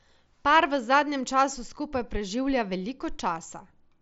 Par v zadnjem času skupaj preživlja veliko časa.